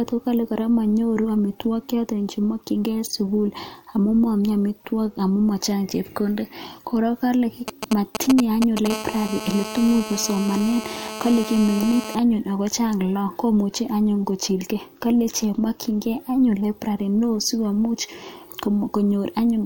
kale manyoru amituagig choton chemakienge en sugul amu Mami amituagig sugul, kora kale matinye anyun library olekisomanen oleimuch kosomanen kale ki ming'iinit anyuun Ako Chang lakok Ako kimakyinige